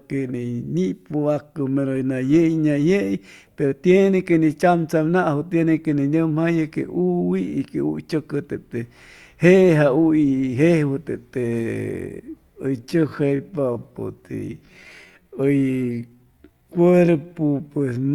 que ni nipʉwacʉna mero na yei na yei pero tiene que mi chamchamnajʉ tiene que ni nʉmjayʉ que uwii uwii hʉy tzʉcʉ tep te jeja huy jejwʉ tep te hʉy tzʉcjaypapʉ hʉy cuarpu pues